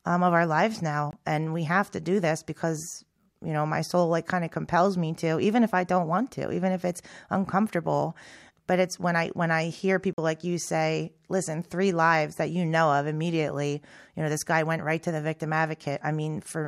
um, of our lives now, and we have to do this because you know, my soul like kind of compels me to, even if I don't want to, even if it's uncomfortable. But it's when I when I hear people like you say, listen, three lives that you know of immediately, you know, this guy went right to the victim advocate. I mean, for